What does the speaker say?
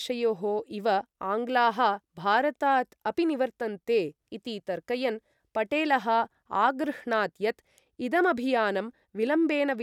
देशयोः इव आङ्ग्लाः भारतात् अपि निवर्तन्ते इति तर्कयन्, पटेलः आगृह्णात् यत् इदमभियानं विलम्बेन